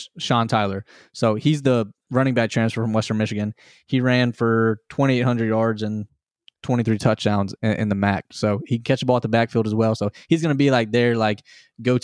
Sean Tyler. So he's the running back transfer from Western Michigan. He ran for 2,800 yards and 23 touchdowns in, in, the MAC. So he can catch the ball at the backfield as well. So he's going to be like their like go-to